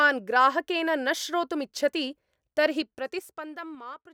ग्राहकेन न श्रोतुम् इच्छति तर्हि प्रतिस्पन्दं मा